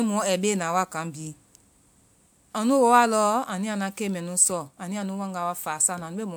mɔ ai bee na wa kan bihi, anu woa lɔɔ anu yaha nua ken mɛnu sɔ, anu ya nu wanga wa faasa na, anu ya nu wanga